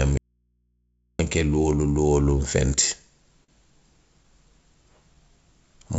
ňaamiŋ, maŋ ke luŋ woo luŋ, luŋ woo luŋ feŋ ti. A